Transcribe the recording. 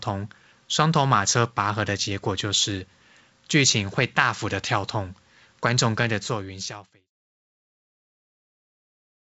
通，双头马车拔河的结果就是，剧情会大幅的跳痛，观众跟着坐云霄飞车，就出现了许许多多的笑